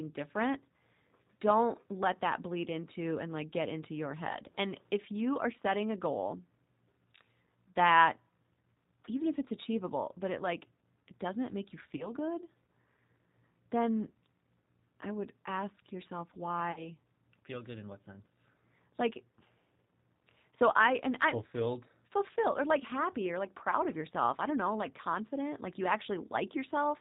different, don't let that bleed into and like get into your head. And if you are setting a goal that even if it's achievable, but it like doesn't make you feel good, then I would ask yourself why. Feel good in what sense? Like, so I and I fulfilled, fulfilled, or like happy, or like proud of yourself. I don't know, like confident, like you actually like yourself.